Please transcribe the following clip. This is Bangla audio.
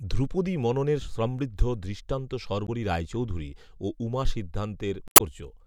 ধ্রুপদী মননের সমৃদ্ধ দৃষ্টান্ত শর্বরী রায়চৌধুরী ও উমা সিদ্ধান্তের ভাস্কর্য